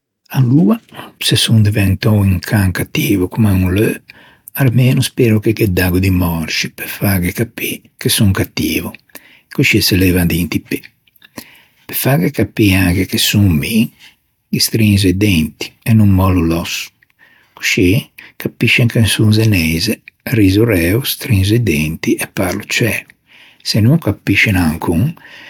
Aloa se son diventou un can cattio comme un leu armeno spero che ghe daggo di mòrsci pe fâghe capî che son cattio coscì se levan d'inti pê. Pe fâghe capî anche che son mi i strinzo i denti e no mòllo l'òsso coscì capiscen che son zeneise riso ræo, strenzo i denti e parlo ciæo. Se no capiscen ancon